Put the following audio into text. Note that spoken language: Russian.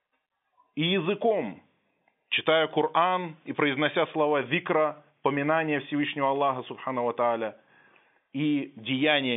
и языком, читая Коран и произнося слова викра, поминания Всевышнего Аллаха Субхану Ва и деяниями